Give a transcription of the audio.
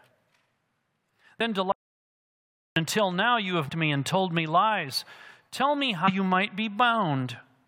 Then Delilah Until now you have me and told me lies. Tell me how you might be bound.